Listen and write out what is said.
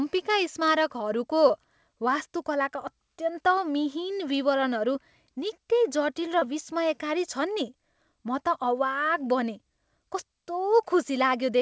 हम्पीका स्मारकहरूको वास्तुकलाका अत्यन्त मिहीन विवरणहरू निकै जटिल र विस्मयकारी छन् नि म त अवाक बनेँ। कस्तो खुसी लाग्यो